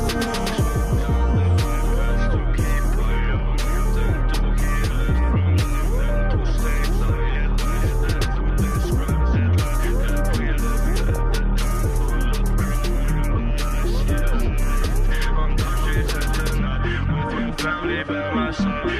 by I've